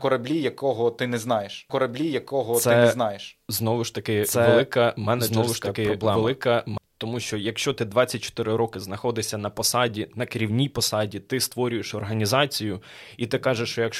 кораблі, якого ти не знаєш. Це знову ж таки велика менеджерська проблема. Тому що якщо ти 24 роки знаходишся на посаді, на керівній посаді, ти створюєш організацію, і ти кажеш, що якщо